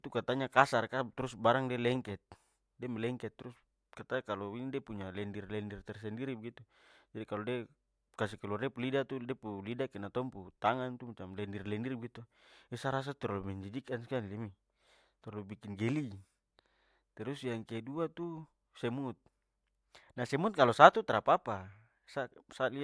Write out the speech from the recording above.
katanya kasar kah? Trus, barang de lengket. De melengket trus katanya kalo ini de punya lendir-lendir tersendiri begitu. Jadi kalo de kasih keluar de pu lidah tu, de pu lidah- kena tong pu tangan tu, macam lendir-lendir begitu, itu sa rasa terlalu menjijikkan skali demi! Terlalu bikin geli! Terus yang kedua tu, semut. Nah semut kalo satu, trapapa! Sa sa-